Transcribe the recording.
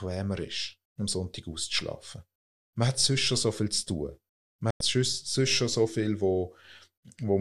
bequemer ist, am Sonntag auszuschlafen. Man hat sonst schon so viel zu tun. Man sonst, schon so viel, wo, wo